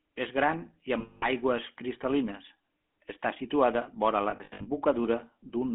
És gran i aigües cristal·lines Està situada vora la desembocadura d'un